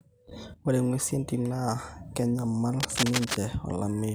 ore ing'uesi entim naa keitnyamal sininche olameyu